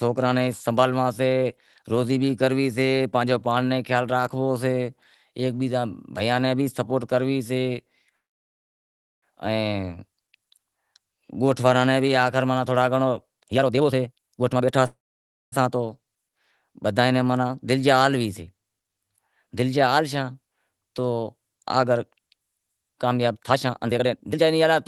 سوکراں ناں بھی سنبھالنڑا سے روزی بھی کرنووی سے پانجے پانڑ رو بھی خیال رانکھنوو سے بیزاں بھایئاں ری بھی سپورٹ کرنوی سے ان گوٹھ واڑاں نیں بھی تھوڑو گھنڑو آخر سہارو ڈیونڑو سے گوٹھ ماں بیٹھا ساں تو بدہا ناں ماناں دلجا ہالوی سے۔ دلجا آلشاں تو آگر کامیاب تھاشاں ان جیکڈنہں دلجا ئی ناں آلاں کہ